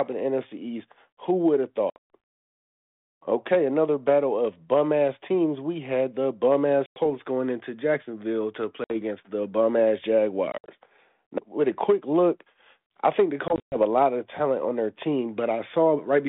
of the NFC East. Who would have thought? Okay, another battle of bum ass teams. We had the bum ass Colts going into Jacksonville to play against the bum ass Jaguars. With a quick look, I think the Colts have a lot of talent on their team, but I saw right